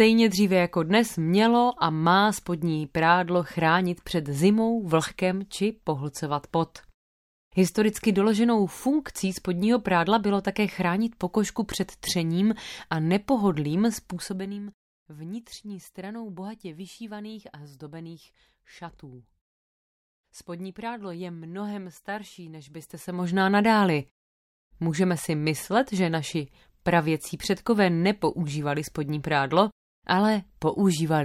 stejně dříve jako dnes, mělo a má spodní prádlo chránit před zimou, vlhkem či pohlcovat pot. Historicky doloženou funkcí spodního prádla bylo také chránit pokožku před třením a nepohodlím způsobeným vnitřní stranou bohatě vyšívaných a zdobených šatů. Spodní prádlo je mnohem starší, než byste se možná nadáli. Můžeme si myslet, že naši pravěcí předkové nepoužívali spodní prádlo, ale používali.